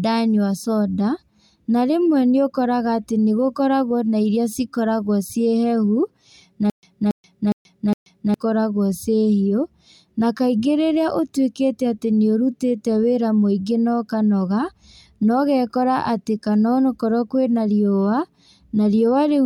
nĩndanyua soda, na rĩmwe nĩũkoraga atĩ nĩgũkoragwo na iria cikoragwo ciĩ hehu, na cikoragwo ciĩ hiũ, na kaingĩ rĩrĩa ũtuĩkĩte atĩ nĩũrutĩte wĩra mũingĩ na ũkanoga, na ũgekora kana onokorwo kwĩna riũa, na riũa rĩu